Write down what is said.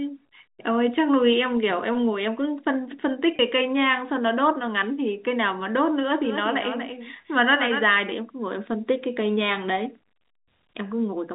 Ôi chắc nuôi em kiểu em ngồi em cứ phân phân tích cái cây nhang xong nó đốt nó ngắn thì cây nào mà đốt nữa thì nó lại mà nó lại dài để em cứ ngồi em phân tích cái cây nhang đấy. Em cứ ngồi